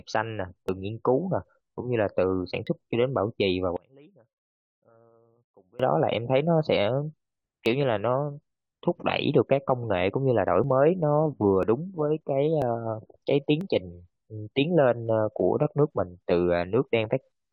xanh nè từ nghiên cứu nè cũng như là từ sản xuất cho đến bảo trì và quản lý nữa Ờ, cùng với đó là em thấy nó sẽ kiểu như là nó thúc đẩy được cái công nghệ cũng như là đổi mới nó vừa đúng với cái ờ, cái tiến trình ừ, tiến lên ờ, của đất nước mình từ ờ, nước đang phát